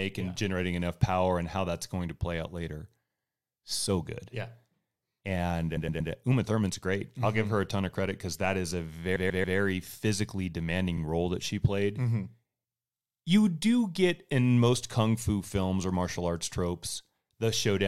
make, and yeah. generating enough power, and how that's going to play out later. So good. Yeah. And Uma Thurman's great. I'll give mm-hmm. her a ton of credit because that is a very physically demanding role that she played. Mm-hmm. You do get in most kung fu films or martial arts tropes the showdown